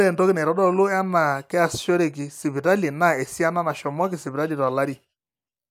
entoki naitodolu enaa keasishoreki sipitali naa esiana naashomoki sipitali tolari